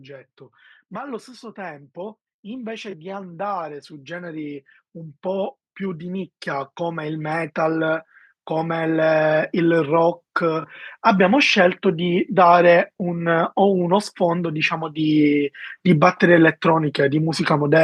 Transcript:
progetto, ma allo stesso tempo, invece di andare su generi un po' più di nicchia come il metal, come il, il rock, abbiamo scelto di dare un, o uno sfondo, diciamo, di di batterie elettroniche, di musica